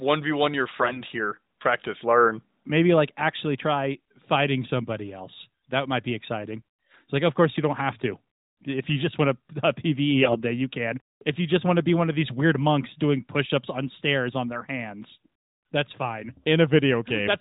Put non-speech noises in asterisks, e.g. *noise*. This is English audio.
1v1 your friend here. Practice, learn. Maybe like actually try fighting somebody else. That might be exciting. It's like, of course, you don't have to. If you just want to uh, PVE all day, you can. If you just want to be one of these weird monks doing push ups on stairs on their hands, that's fine. In a video *laughs* game. That's